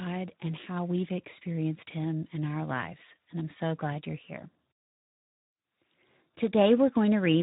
God and how we've experienced Him in our lives, and I'm so glad you're here. Today we're going to read